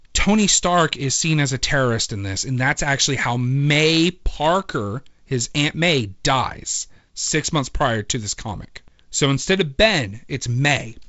Tony Stark is seen as a terrorist in this, and that's actually how May Parker, his Aunt May, dies six months prior to this comic. So instead of Ben, it's May.